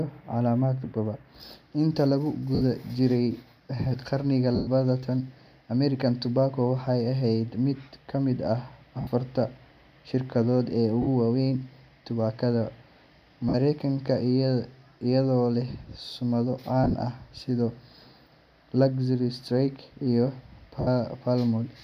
calamad badan, inta lagu gudab jire qarniga labatan American tobacco waxeey eheed mid kamid ah afarta shirkadood ee ugu fican waweyn tubakada, mareekanka ayado leh sumada caan ah sida luxury spa iyo palmon,